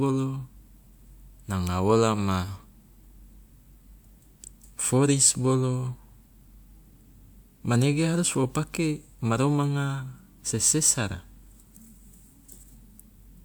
bolo, nanga wola ma foris bolo manege harus wo pake ma romanga sesera,